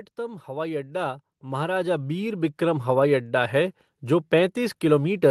निकटतम हवाई अड्डा महाराजा बीर बिक्रम हवाई अड्डा है जो पैंतीस किमीटर